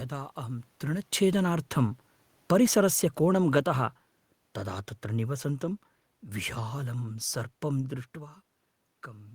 यदा अहं तृणच्छेदनार्थं परिसरस्य कोणं गतः तदा तत्र निवसन्तं विशालं सर्पं दृष्ट्वा